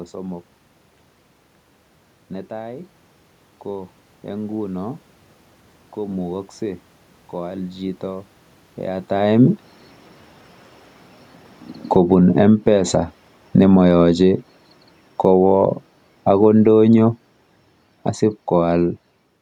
somok. Netai, eng nguno komukoksei koal chito airtime kobun M-pesa nemayoche kowo ako ndonyo asipkoal